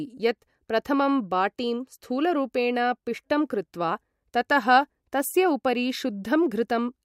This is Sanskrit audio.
यत् प्रथमं बाटीं स्थूलरूपेण पिष्टं कृत्वा, ततः तस्य उपरि शुद्धं घृतं